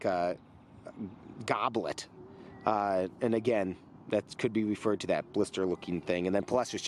uh, goblet uh, and again, that could be referred to that blister looking thing. And then palustris